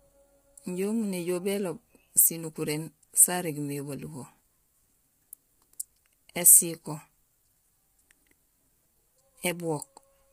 Injé umu néjool béloob sinukuréén sarégmé baluho: ésiko, ébook,